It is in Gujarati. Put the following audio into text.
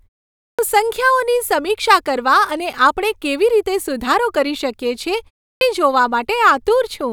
હું સંખ્યાઓની સમીક્ષા કરવા અને આપણે કેવી રીતે સુધારો કરી શકીએ છીએ તે જોવા માટે આતુર છું.